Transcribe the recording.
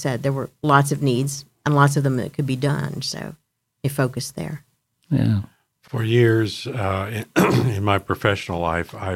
said, there were lots of needs and lots of them that could be done. So you focused there. Yeah. For years uh, in, in, my professional life, I